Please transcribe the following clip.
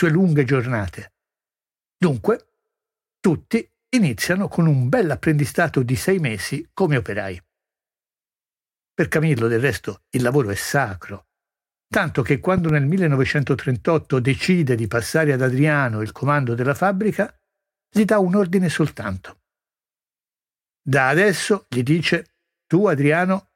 sue lunghe giornate. Dunque, tutti iniziano con un bel apprendistato di sei mesi come operai. Per Camillo, del resto, il lavoro è sacro, tanto che quando nel 1938 decide di passare ad Adriano il comando della fabbrica, gli dà un ordine soltanto. Da adesso, gli dice, tu Adriano